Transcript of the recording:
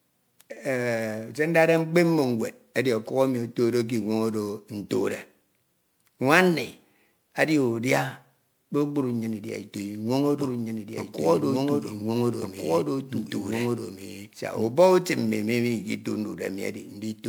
mi ke itu